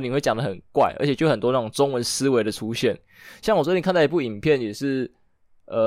你会讲的很怪，而且就很多那种中文思维的出现。像我最近看到一部影片，也是，